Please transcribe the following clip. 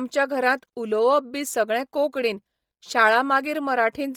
आमच्या घरांत उलवोप बी सगळें कोंकणीन, शाळा मागीर मराठींत